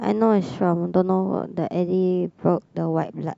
I know is strong don't know the any the the white blood